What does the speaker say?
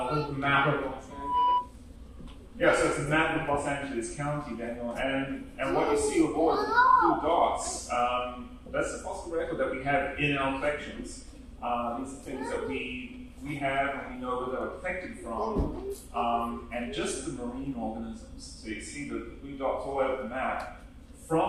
a little map of Los Angeles. Yeah, so it's a map of Los Angeles County, Daniel, and, and what you see aboard oh, the blue dots, um, that's the fossil record that we have in our collections. Uh, these are things that we, we have and we know that are affected from, um, and just the marine organisms. So you see the blue dots all over the map. From